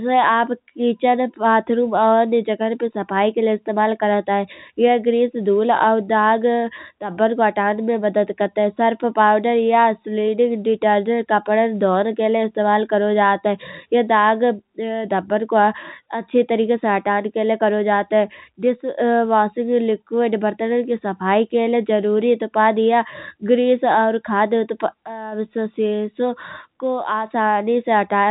जिसे आप kitchen bathroom अन्य जगन पे सफाई के लाए इस्तेमाल करत है। ये ग्रीस धूल और दाग धब्बान को हातन में मदद करत है। सर्फ पाउडर या स्लेडिंग डेटर्जेंट कपड़न धोन के लाए इस्तेमाल करो जात है। ये दाग धब्बान को अच्छी तरह से हटान के लाए करो जात है। डिश वाशिंग लिक्विड बर्तनों की सफाई के लाए जरूरी उत्पादन ये ग्रीस या खाद्य अवशेषों को आसानी से हटान